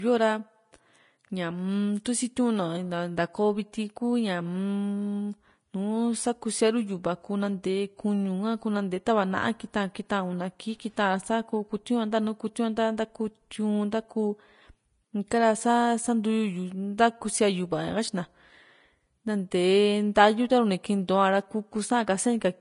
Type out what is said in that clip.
yoo ra ñaa-m tu sitiuna ntaa´ko viti kuu ñaa-m nu sakusía ru yu´va kuu nantee kuñu ka kuu nante ta´va náa kita una kii kita ra sa kuu kutiun yo ntanu kutiun yo ntaa nta´kuu tiu´n nta´kuu ikara sa santuyu ika ra ntakusia yu´va ña katyi na nante natayu taru ni klinto´a ra kuu sa´a kase inka